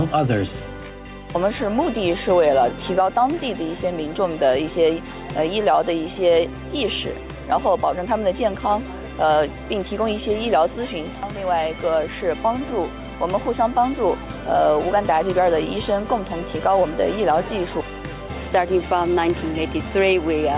others. 我们是目的是为了提高当地的一些民众的一些呃医疗的一些意识，然后保证他们的健康，呃，并提供一些医疗咨询。另外一个是帮助我们互相帮助，呃，乌干达这边的医生共同提高我们的医疗技术。Starting from 1983, we uh,